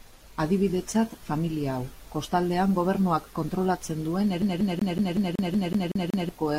Adibidetzat, familia hau, kostaldean gobernuak kontrolatzen duen eremuko